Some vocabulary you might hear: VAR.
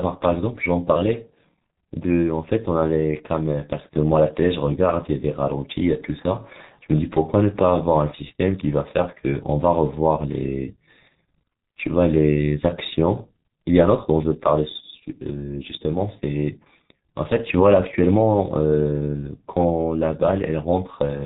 VAR, par exemple, j'en parlais de. En fait, on allait quand même. Parce que moi, la télé, je regarde, il y a des ralentis, il y a tout ça. Je me dis, pourquoi ne pas avoir un système qui va faire que on va revoir les tu vois, les actions. Il y a un autre dont je parlais su- euh, justement, c'est en fait, tu vois, là actuellement, euh, quand la balle, elle rentre euh,